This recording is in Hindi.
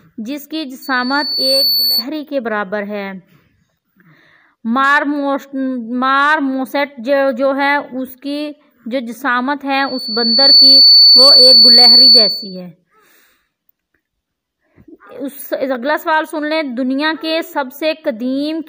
जिसकी जसामत एक गुलहरी के बराबर है मारमोस मोसेट जो जो है उसकी जो जसामत है उस बंदर की वो एक गुलहरी जैसी है उस अगला सवाल सुन लें दुनिया के सबसे कदीम